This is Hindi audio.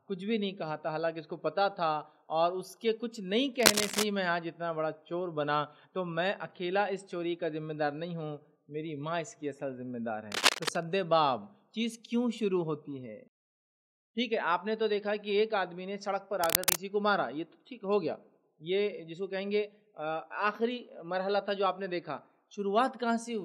कुछ भी नहीं कहा था हालांकि इसको पता था और उसके कुछ नहीं कहने से ही मैं आज इतना बड़ा चोर बना तो मैं अकेला इस चोरी का जिम्मेदार नहीं हूँ मेरी माँ इसकी असल जिम्मेदार है तो सदे बाब चीज़ क्यों शुरू होती है ठीक है आपने तो देखा कि एक आदमी ने सड़क पर आकर किसी को मारा ये तो ठीक हो गया ये जिसको कहेंगे आखिरी मरहला था जो आपने देखा शुरुआत कहाँ से